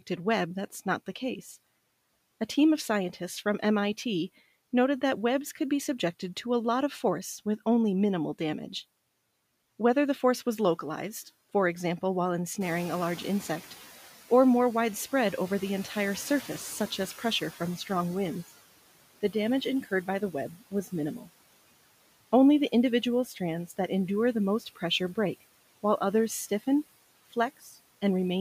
web, that's not the case. A team of scientists from MIT noted that webs could be subjected to a lot of force with only minimal damage whether the force was localized, for example, while ensnaring a large insect, or more widespread over the entire surface, such as pressure from strong winds, the damage incurred by the web was minimal. Only the individual strands that endure the most pressure break, while others stiffen, flex, and remain